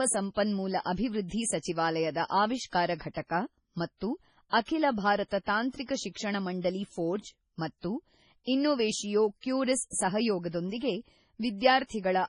ಸಂಪನ್ಮೂಲ ಅಭಿವೃದ್ಧಿ ಸಚಿವಾಲಯದ ಆವಿಷ್ಕಾರ ಘಟಕ ಮತ್ತು ಅಖಿಲ ಭಾರತ ತಾಂತ್ರಿಕ ಶಿಕ್ಷಣ ಮಂಡಳಿ ಫೋರ್ಜ್ ಮತ್ತು ಇನ್ನೋವೆಶಿಯೋ ಕ್ಯೂರಿಸ್ ಸಹಯೋಗದೊಂದಿಗೆ ವಿದ್ಯಾರ್ಥಿಗಳ